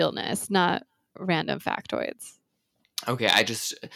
realness, not random factoids. Okay, I just